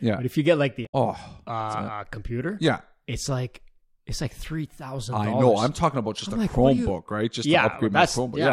Yeah. But if you get like the oh, uh, computer, yeah. It's like it's like three thousand. I know. I'm talking about just I'm a like, Chromebook, right? Just yeah, to upgrade my Chromebook. Yeah,